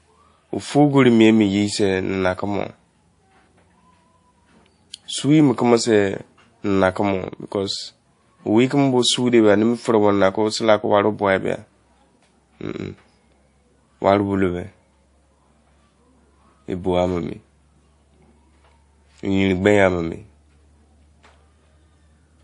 ofrobilsi nana yei sei nana kumo sun kumu se nana kumuy fiane